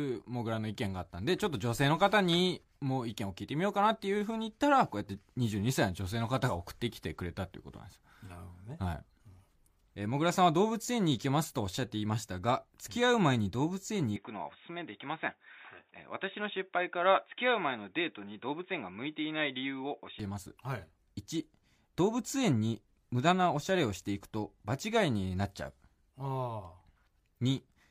うモグラの意見があったんで、ちょっと女性の方にも意見を聞いてみようかなっていうふうに言ったら、こうやって22歳の女性の方が送ってきてくれたっていうことなんですなるほどね。はい。えー、もぐらさんは動物園に行けますとおっしゃっていましたが、付き合う前に動物園に行くのはお勧めできません。はい、えー、私の失敗から付き合う前のデートに動物園が向いていない理由を教えます。はい、1、動物園に無駄なおしゃれをしていくと場違いになっちゃう。あ2、